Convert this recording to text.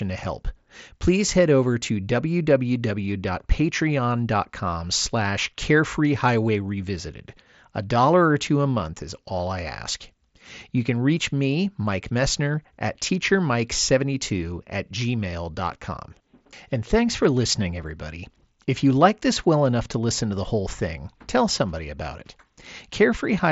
to help. Please head over to www.patreon.com slash carefreehighwayrevisited. A dollar or two a month is all I ask. You can reach me, Mike Messner, at teachermike72 at gmail.com. And thanks for listening, everybody. If you like this well enough to listen to the whole thing, tell somebody about it. Carefree